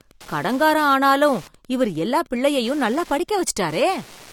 கடன்காரன் ஆனாலும் இவர் எல்லா பிள்ளையையும் நல்லா படிக்க வச்சிட்டாரே!